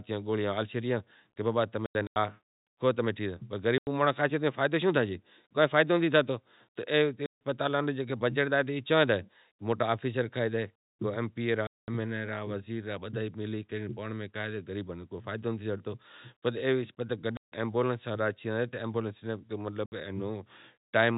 گوریاں آلشیں کہ بھائی کھا غریب مانڑو ای کھاشے تو فائدو شوں تھاسے ۔ گورمینٹ نی بجیٹ زائے تی چیاں زائے تی، موٹا آفیسر کھائی زائیں کو ایم پی اے رہا ایم این اے رہا وزیر رہا بدہا ئیکھائی زائیں غریباں ناں کوئی فایدو ئی نتھی تھاتو۔ بس ایوی اسپتال کاڈھیں ایمبولینس